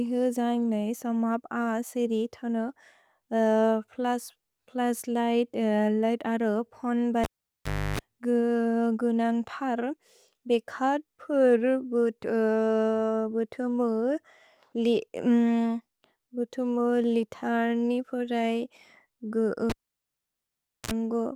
हैओ जन्ग् नेइ, स मप् अ सेरे थन प्लस् लिघ्त् अरो पोन् गु नन्ग् थर् बेखत् पुर् बुतु मो लि थर् नि पोर् दै